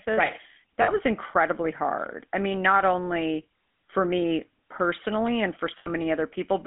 Right. That was incredibly hard. I mean, not only for me personally and for so many other people,